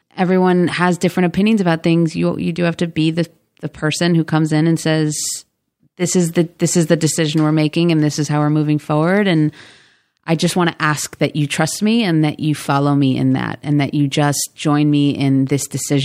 everyone has different opinions about things, you you do have to be the the person who comes in and says this is the this is the decision we're making and this is how we're moving forward and I just want to ask that you trust me and that you follow me in that and that you just join me in this decision.